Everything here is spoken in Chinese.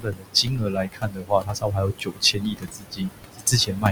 等的金额来看的话，它稍微还有九千亿的资金是之前卖掉